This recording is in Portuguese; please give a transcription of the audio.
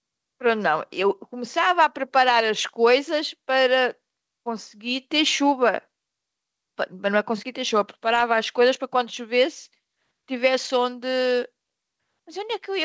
pronto, não. Eu começava a preparar as coisas para conseguir ter chuva. Pa- Mas Não é conseguir ter chuva, preparava as coisas para quando chovesse, tivesse onde. Mas onde é que eu ia